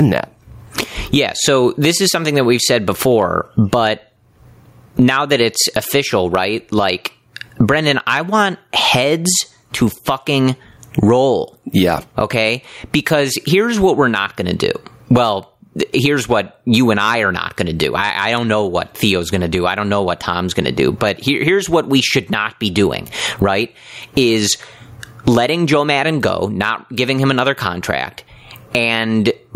that? Yeah, so this is something that we've said before, but now that it's official, right? Like, Brendan, I want heads to fucking roll. Yeah. Okay. Because here's what we're not going to do. Well, here's what you and I are not going to do. I, I, don't know what Theo's going to do. I don't know what Tom's going to do. But here, here's what we should not be doing, right? Is letting Joe Maddon go, not giving him another contract, and